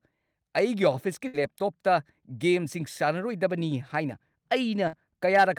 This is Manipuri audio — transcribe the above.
ꯑꯩꯒꯤ ꯑꯣꯐꯤꯁꯀꯤ ꯂꯦꯞꯇꯣꯞꯇ ꯒꯦꯝꯁꯤꯡ ꯁꯥꯟꯅꯔꯣꯏꯗꯕꯅꯤ ꯍꯥꯏꯅ ꯑꯩꯅ ꯀꯌꯥꯔꯛ